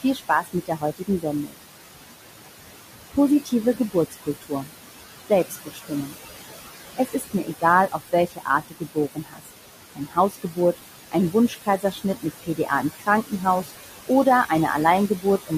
viel Spaß mit der heutigen Sendung. Positive Geburtskultur. Selbstbestimmung. Es ist mir egal, auf welche Art du geboren hast. Ein Hausgeburt, ein Wunschkaiserschnitt mit PDA im Krankenhaus oder eine Alleingeburt im